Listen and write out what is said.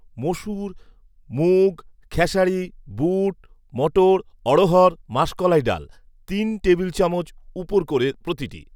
মসুর, মুগ, খেসারী, বুট, মটর, অঢ়হড়, মাসকলাই ডাল তিন টেবিল চামচ উপুড় করে প্রতিটি